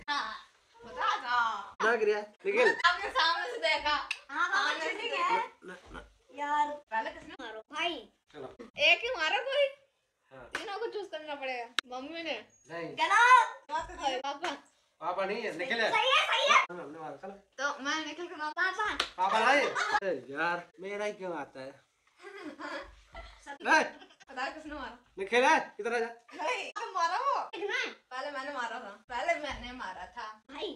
हाँ, गिरा निकल आपके सामने से देखा हाँ, हाँ सामने से है यार पहले किसने मारो भाई चलो एक ही मारो कोई हाँ। तीनों को चूज करना पड़ेगा मम्मी ने नहीं चलो पापा पापा नहीं है निकल सही है सही है तो मैं निकल कर पापा पापा नहीं यार मेरा ही क्यों आता है किसने मारा नहीं खेला इधर आजा मारा वो पहले मैंने मारा था पहले मैंने मारा था भाई